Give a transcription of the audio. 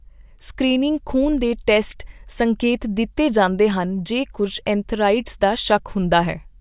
Screening ਖੂਨ ਦੇ test ਸੰਕੇਤ ਦਿੱਤੇ ਜਾਂਦੇ ਹਨ ਜੇ ਕੁੱਝ ਐਂਥੀਰਾਈਡਜ਼ ਦਾ ਸ਼ੱਕ ਹੁੰਦਾ ਹੈ।